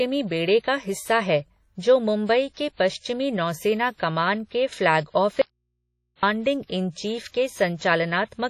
बेड़े का हिस्सा है, जो मुंबई के पश्चिमी नौसेना कमान के flag officer, commanding in chief के संचालनात्मक